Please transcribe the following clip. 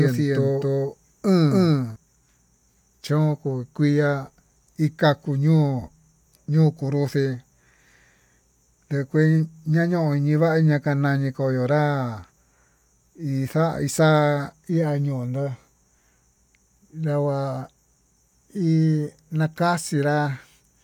ciento o'on chón koo kui'á, ika'á kuño ñoo kunruxe ndekuan ñaño ñivaña kañañi kononrá ixa'a ixa'a iañondó nagua iin nakaxinrá